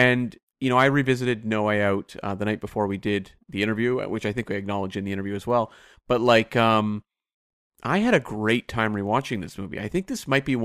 And you know, I revisited No Way Out uh, the night before we did the interview, uh, which I think I acknowledged in the interview as well. But like, um, I had a great time rewatching this movie. I think this might be